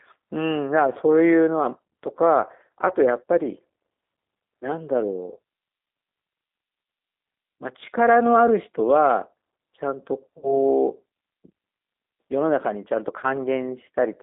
うん、だからそういうのは、とか、あとやっぱり、なんだろう、まあ、力のある人は、ちゃんとこう、世の中にちゃんと還元したりと